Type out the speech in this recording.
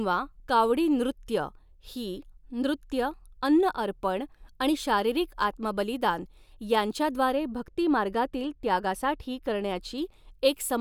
किंवा 'कावडी नृत्य' ही, नृत्य, अन्न अर्पण आणि शारीरिक आत्मबलिदान यांच्याद्वारे भक्तीमार्गातील त्यागासाठी करण्याची एक